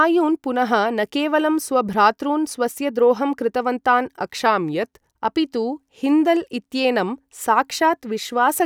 हुमायून् पुनः न केवलं स्वभ्रातॄन् स्वस्य द्रोहं कृतवन्तान् अक्षाम्यत्, अपितु हिन्दल् इत्येनं साक्षात्